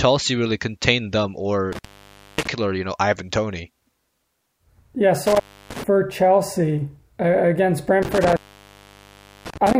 Chelsea really contain them, or particular, you know, Ivan Toney? Yeah, so for Chelsea, against Brentford. think